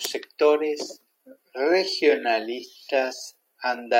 sectores regionalistas